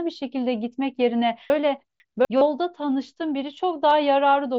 bir şekilde gitmek yerine böyle Yolda tanıştığın biri çok daha yararı